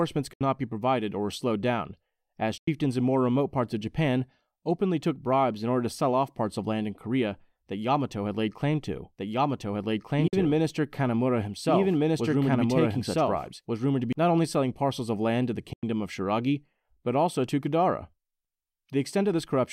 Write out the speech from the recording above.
could not be provided or were slowed down, as chieftains in more remote parts of Japan openly took bribes in order to sell off parts of land in Korea that Yamato had laid claim to. Even Minister Kanemura himself was rumored to be taking such bribes, not only selling parcels of land to the kingdom of Shiragi, but also to Kudara. The extent of this corruption